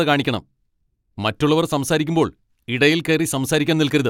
കാണിക്കണം, മറ്റുള്ളവർ സംസാരിക്കുമ്പോൾ ഇടയിൽ കയറി സംസാരിക്കാൻ നിൽക്കരുത്.